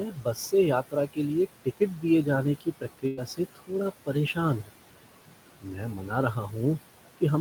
बस से यात्रा के लिए टिकट दिए जाने की प्रक्रिया से थोड़ा परेशान हूँ, मैं मना रहा हूँ कि हमें